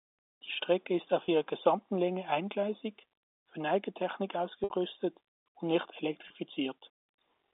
Die Strecke ist auf ihrer gesamten Länge eingleisig, für Neigetechnik ausgerüstet und nicht elektrifiziert.